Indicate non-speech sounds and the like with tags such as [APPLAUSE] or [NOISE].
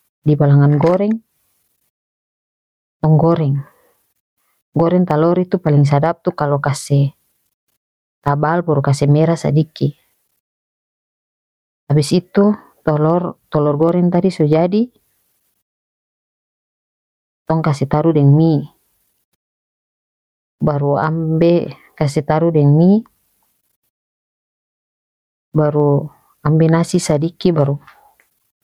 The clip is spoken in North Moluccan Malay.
di balangan goreng [NOISE] tong goreng goreng talor itu paling sadap itu kalo kase tabal baru kase merah sadiki abis itu tolor tolor goreng tadi so jadi tong kase taruh deng mie baru ambe kase taruh deng mie baru ambe nasi sadiki baru